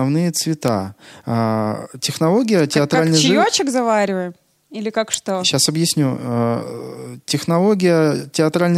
основные цвета. А, технология как, Как чаечек завариваем? Или как что? Сейчас объясню. Э, технология театральной